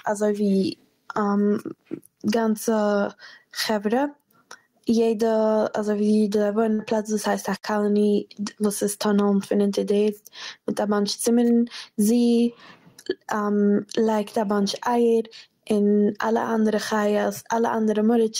אזוי ווי גאנצע חברה, יעדער אזוי ווי זיי וואוינען אין א פלאץ וואס הייסט א קאלאני וואס איז טונעל פון אונטער די ערד מיט א באנטש צומערן, זי – לייגט א באנטש אייער און אלע אנדערע חיות, אלע אנדערע מארעטשקעס